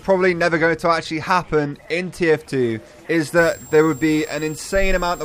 probably never going to actually happen in TF2, is that there would be an insane amount